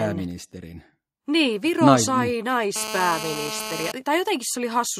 Naispääministerin. Niin, Viro Nai, sai niin. naispääministeriä. Tai jotenkin se oli hassusti